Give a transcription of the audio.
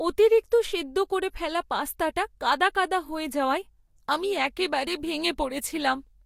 অতিরিক্ত সেদ্দ করে ফেলা পাস্তাটা কাদা কাদা হয়ে যাওয়ায়, আমি একেবারে ভেঙে পড়েছিলাম।